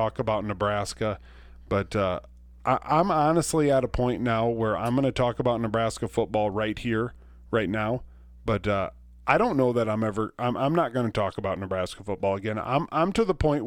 talk about Nebraska, but uh, I, I'm honestly at a point now where I'm going to talk about Nebraska football right here, right now. But uh, I don't know that I'm ever, I'm, I'm not going to talk about Nebraska football again. I'm, I'm to the point